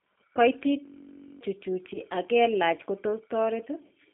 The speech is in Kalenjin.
Kaititiet chuchuchi ak kelach ko tos ko toret.